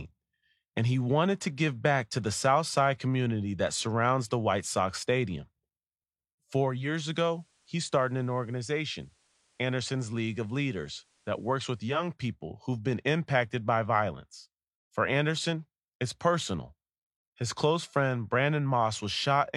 and he wanted to give back to the South Side community that surrounds the White Sox Stadium. Four years ago, he started an organization, Anderson's League of Leaders, that works with young people who've been impacted by violence. For Anderson, it's personal. His close friend Brandon Moss was shot